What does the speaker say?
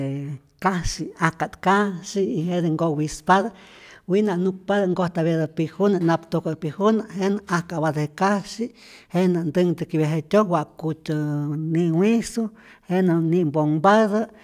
de kasyi, ajka't kasyi y jete nkowispatä, wina nukpatä nkojtapyatä pijunä, nap tojku je pijunä jenä' ajka'patä je kasyi', jenä ntänhtäjkäpya jetyoj wa'kutyä ni'wisu, jenä ni'mponhpatä,